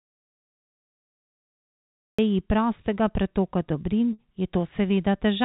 Za ideji prostega pretoka dobrin, je to seveda